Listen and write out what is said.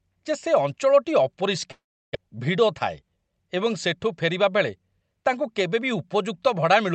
ଯେ ସେ ଅଞ୍ଚଳଟି ଅପରିଷ୍କାର, ଭିଡ଼ ଥାଏ, ଏବଂ ସେଠୁ ଫେରିବାବେଳେ ତାଙ୍କୁ କେବେବି ଉପଯୁକ୍ତ ଭଡ଼ା